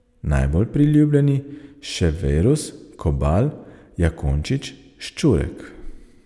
Najbolj priljubljeni še Verus, Kobal, Jakončič, Ščurek.